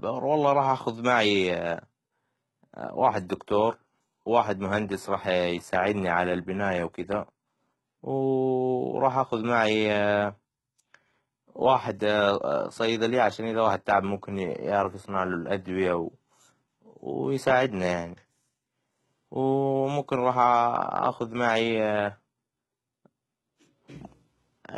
ب- والله أروح اخد معي, واحد دكتور, وواحد مهندس راح يساعدني للبنايا وكدا, و راح آخذ معي, واحد أ- صيدلي, عشان إذا واحد تعب ممكن يعر يصنعله أدوية, ويساعدنا يعني, و ممكن راح آخذ معي,